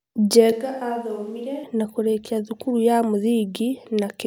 Njenga athomire na kũrĩkia thukuru ya mũthingi na